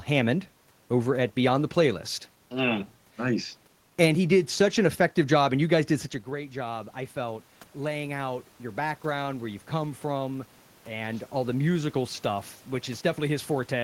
Hammond over at Beyond the Playlist. Mm, nice. And he did such an effective job, and you guys did such a great job, I felt, laying out your background, where you've come from, and all the musical stuff, which is definitely his forte.